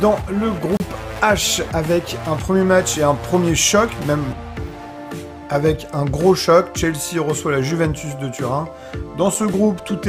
dans le groupe H avec un premier match et un premier choc, même avec un gros choc. Chelsea reçoit la Juventus de Turin. Dans ce groupe, tout